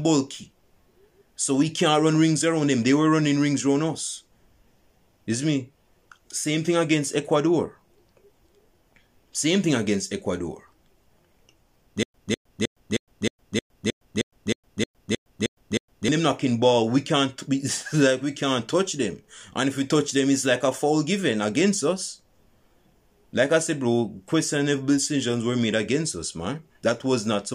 bulky. So we can't run rings around them. They were running rings around us. Is me? Same thing against Ecuador. Same thing against Ecuador. Them them knocking ball, we can't we, like we can't touch them. And if we touch them, it's like a foul given against us. Like I said, bro, questionable decisions were made against us, man. That was not